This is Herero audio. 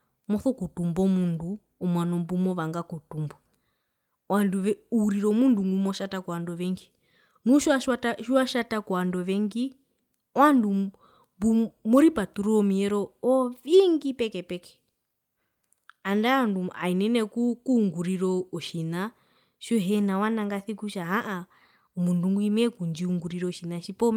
moso kutumba omundu omwano mbumovanga okutumbwa ovandu ve urira omundu ngumotjata kovandu ovengi nu watjatwa tjiwatjata kovandu ovengi owandu mbu moripaturura omiyero mingi peke peke andae omundu aenene okungurira otjina tjihina wanangarasi kutja aahaa omundu ngwi meekundjiungurira otjina tji poo